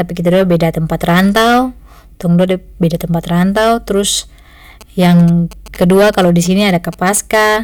tapi kita dua beda tempat rantau tong dua beda tempat rantau trus yang kedua kalo disini ada kak paskah